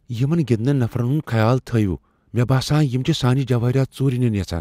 یمن گندنہٕ نفرن ہنٛد خیال تھٲیو۔ مےٚ باسان یِم چھِ سانہِ جوٲہرات ژوٗرِ نِن یژھان